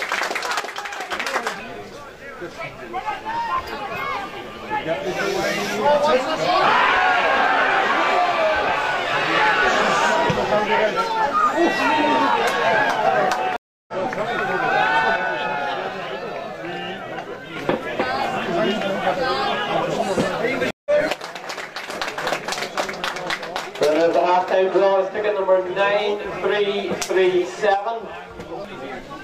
Uh, the half time draw is ticket number 9337.